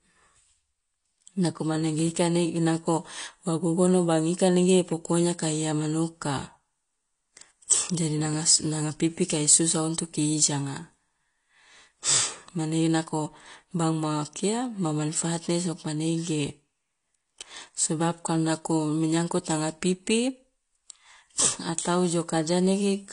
nako manege ika ne i nako wa gogono bank ika nege pokonya kai aman oka jadi nangas nanga pipi kai susah untuk i ijanga, mane nako bank ma o kia ma manfaat ne sokmanege. Sebab kalu nako menyangkut nanga pipi atau jo karja nege